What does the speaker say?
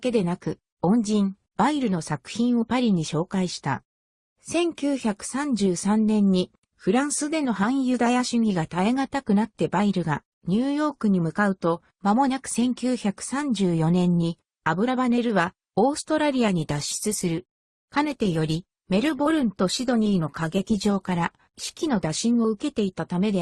けでなく、恩人、バイルの作品をパリに紹介した。1933年にフランスでの反ユダヤ主義が耐え難くなってバイルがニューヨークに向かうと、間もなく1934年にアブラバネルはオーストラリアに脱出する。かねてよりメルボルンとシドニーの歌劇場から指揮の打診を受けていたためで